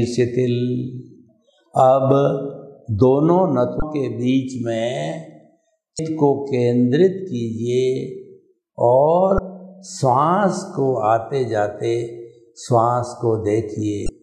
शिथिल अब दोनों नथुनों के बीच में चित्त को केंद्रित कीजिए और श्वास को आते जाते श्वास को देखिए